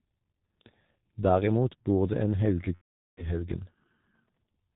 Derimot bor det en haugekall haugen.